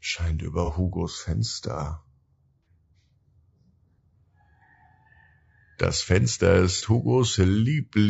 scheint über Hugos Fenster. Das Fenster ist Hugos